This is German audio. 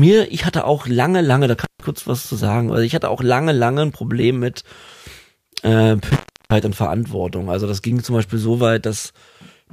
mir, ich hatte auch lange, lange, da kann kurz was zu sagen, also ich hatte auch lange, lange ein Problem mit äh, Pünktlichkeit und Verantwortung. Also das ging zum Beispiel so weit, dass